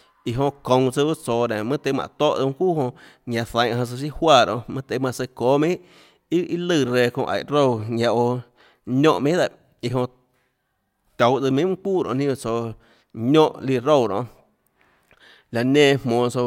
iã jonã çounå tsøã uâ tsoå nénå mønâ tøhê mánhå tóhã tsøã mønâ çuuà jonã ñanã zeinhå janã tsouã siâ juáã nonê mønâ tøhê manã søâ çóâ minhàíà íà lùã reã çounã aíhå roúã ñanã oå niónhã minhà dehâ iã jonã tionhâ tsøã minhà mønâ çuuà nonê ninâ juáhã tsoå niónhã líã roúã nionê laã nenã jmonå tsouã